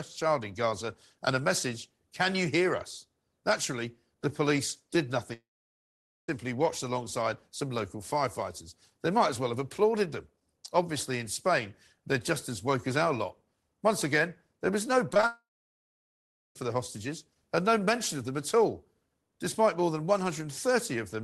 child in Gaza and a message, Can you hear us? Naturally, the police did nothing simply watched alongside some local firefighters. They might as well have applauded them. Obviously, in Spain, they're just as woke as our lot. Once again, there was no banner for the hostages and no mention of them at all, despite more than 130 of them